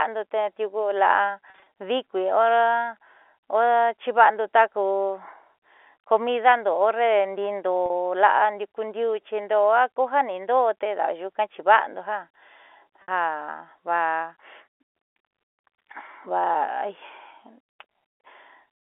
te tiuku la'a di'ikuii o chiva'ando ta'a ku ku comidando horre ndiindo'o la'a ku diuu ku ndiuchindo a kuja niindo'o te da'ayuuka chiva'ando jiaa.